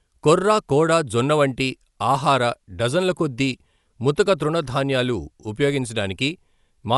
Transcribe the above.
కొర్రా, కోడా, జొన్న వంటి ఆహార డజన్ల కొద్దీ ముతక తృణధాన్యాలు ఉపయోగించడానికి మా